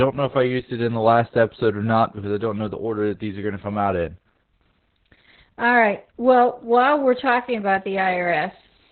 don't know if I used it in the last episode or not because I don't know the order that these are going to come out in. All right. Well, while we're talking about the IRS,